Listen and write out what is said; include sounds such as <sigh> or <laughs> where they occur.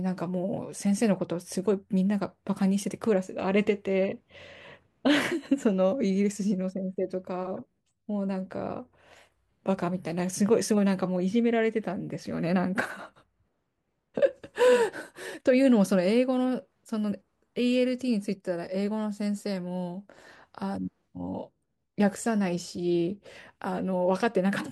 なんかもう、先生のことをすごいみんながバカにしてて、クラスが荒れてて、<laughs> そのイギリス人の先生とか、もうなんか、バカみたいな、すごい、すごいなんかもういじめられてたんですよね、なんか <laughs> というのも、その英語の、その ALT についてたら、英語の先生も、あの、訳さないし、あの、分かってなかっ